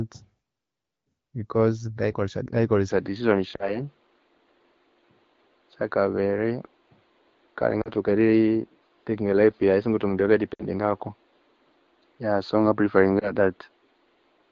because ngayikolesya ngayikolesya decision syayi. Ekyakabiri kale ngathoka eriyi takinga a life yayi isingwithe omundu ya nga dependinga ku yeah so nga preferinga that